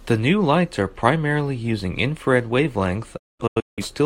The new lights are primarily using infrared wavelength, although you will still